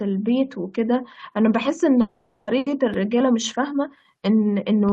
البيت وكده انا بحس ان اكثرية الرجالة مش فاهمة ان ان